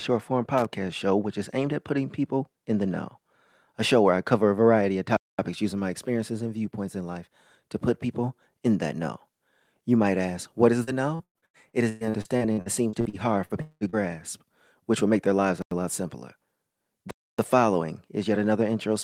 short form podcast show which is aimed at putting people in the know. A show where I cover a variety of topics using my experiences and viewpoints in life to put people in that know. You might ask, what is the know? It is the understanding that seems to be hard for people to grasp, which will make their lives a lot simpler. The following is yet another intro